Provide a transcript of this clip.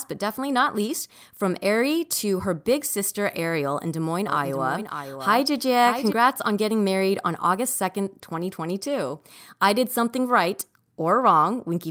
but definitely not least, from Ari to her big sister Ariel in Des Moines, Iowa. Hi, Jajia. Congrats on getting married on August 2nd, 2022. I did something right or wrong, winky